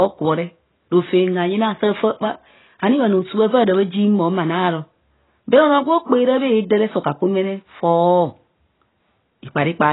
kubo re rofem ayina saa faa ani bhanoo suu avaa ra bhayim mon ani aro but onoo gwo akpohe ara koo hadare soo kaku mene fọọ ikpankpa